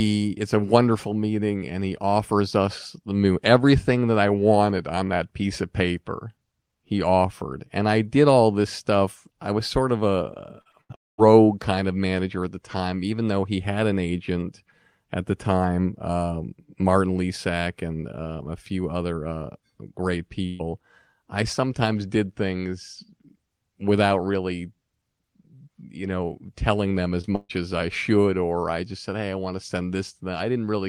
he it's a wonderful meeting and he offers us the moon everything that i wanted on that piece of paper he offered. And I did all this stuff. I was sort of a rogue kind of manager at the time, even though he had an agent at the time, um, Martin Lesak and um, a few other uh, great people. I sometimes did things without really, you know, telling them as much as I should, or I just said, "Hey, I want to send this." I didn't really